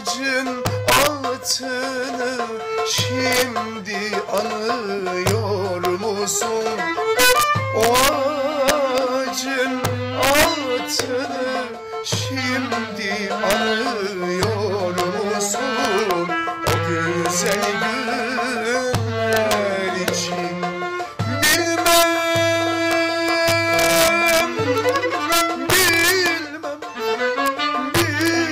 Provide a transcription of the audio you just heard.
altını Şimdi anıyor musun? O ağacın altını Şimdi anıyor musun? O güzel gün